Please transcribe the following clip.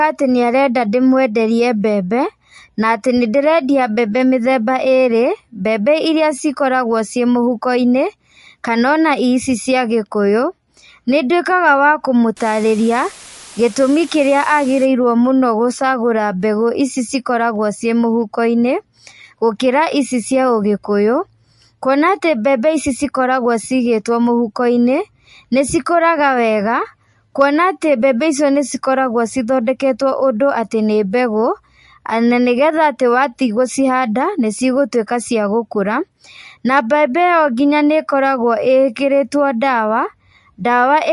atĩ nĩarenda ndĩmwenderie mbembe, na atĩ nĩndĩrendia mbembe mĩthemaba ĩrĩ, mbembe iria cikoragwo ciĩ mũhukoinĩ, kana ona ici cia gĩkũyũ, nĩndũĩkaga wa kũmũtarĩria, gĩtũmi kĩrĩa agĩrĩirwo mũno gũcagũra mbegũ ici cikoragwo ciĩ mũhukoinĩ, gũkĩra ici cia ũgĩkũyũ, kuona atĩ mbembe ici cikoragwo cigĩtwo mũhukoinĩ, nĩcikũraga wega, kuona atĩ mbembe icio nĩcikoragwo cithondeketwo ũndũ atĩ nĩ mbegũ, na nĩgetha atĩ wathiĩ gũcihanda, nĩcigũtuĩka cia gũkũra, na mbembe ĩyo nginya nĩkoragwo ĩkĩrĩtwo ndawa, ndawa